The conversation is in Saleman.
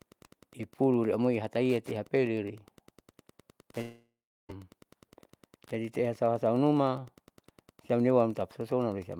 ipulu imaoi ihataiati ihapeleri. Jadi jadi ite hasahasau numasiam mewam tapasosona siam